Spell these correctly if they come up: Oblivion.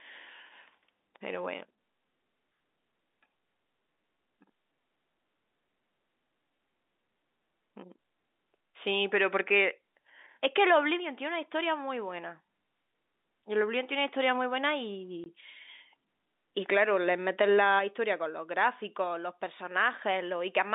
Pero bueno. mm. Sí, pero porque... Es que el Oblivion tiene una historia muy buena. El Oblivion tiene una historia muy buena y... Y claro, les meten la historia con los gráficos, los personajes, lo- y que han